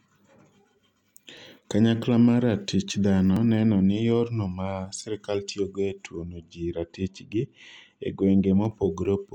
kanyakla mar ratich dhano nenoni yorno ma sirikal tiyogo e tuono jii ratich gi e gwenge mopogore